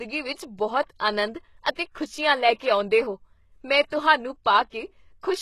ਵਿੱਚ ਬਹੁਤ ਅਨੰਦ ਅਤੇ ਖੁਸ਼ੀਆਂ ਲੈ ਕੇ ਆਉਂਦੇਹੋ। ਮੈਂ ਤੁਹਾਨੂੰ ਪਾ ਕੇ